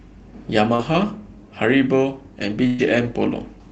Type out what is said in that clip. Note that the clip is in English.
Yamaha Haribo and B G M Polo